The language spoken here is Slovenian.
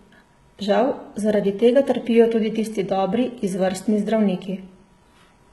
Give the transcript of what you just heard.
Žal, zaradi tega trpijo tudi tisti dobri, izvrstni zdravniki.